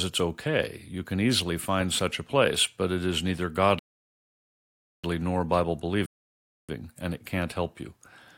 it's okay. You can easily find such a place, but it is neither godly nor Bible believing, and it can't help you